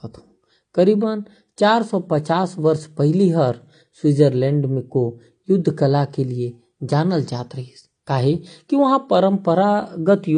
करीबन दस हजार बछर पहिली लोगन आय रिहीन। स्वीडन के नाव युद्धप्रिय जनजाति के नाव म राखे गेहे।